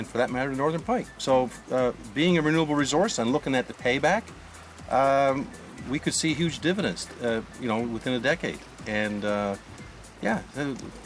for that matter, the northern pike. So, being a renewable resource and looking at the payback, um, we could see huge dividends, you know, within a decade. And yeah